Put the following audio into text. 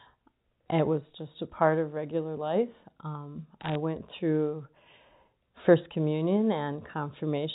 It was just a part of regular life. Um, I went through First Communion and Confirmation